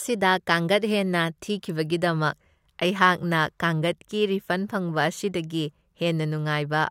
ꯑꯁꯤꯗ ꯀꯥꯡꯒꯠ ꯍꯦꯟꯅ ꯊꯤꯈꯤꯕꯒꯤꯗꯃꯛ ꯑꯩꯍꯥꯛꯅ ꯀꯥꯡꯒꯠꯀꯤ ꯔꯤꯐꯟ ꯐꯪꯕ ꯑꯁꯤꯗꯒꯤ ꯍꯦꯟꯅ ꯅꯨꯡꯉꯥꯏꯕ